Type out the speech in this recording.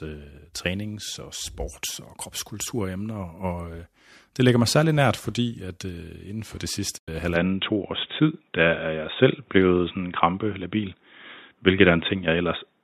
øh, trænings- og sports- og kropskulturemner, og øh, det ligger mig særlig nært, fordi at øh, inden for det sidste halvanden, to års tid, der er jeg selv blevet sådan en krampe labil, hvilket er en ting, jeg ellers